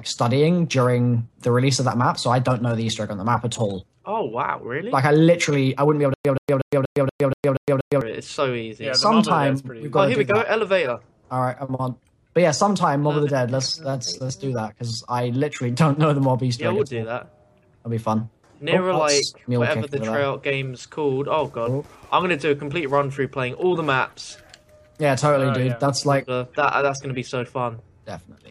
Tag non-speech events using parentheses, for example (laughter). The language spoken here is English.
studying during the release of that map, so I don't know the Easter egg on the map at all. Oh wow, really? Like I literally, I wouldn't be able it. It's so easy. Yeah, sometime we've got. Oh, here we go. That. Elevator. All right, I'm on. But yeah, sometime Mob of the Dead. Let's let's let's do that because I literally (laughs) don't know the Mob Easter. Yeah, we'll do that. That'll be fun. Nearer oh, like whatever the Treyarch game's called. Oh god, oh. I'm gonna do a complete run through playing all the maps. Yeah, totally, oh, dude. Yeah. That's like that. That's gonna be so fun. Definitely.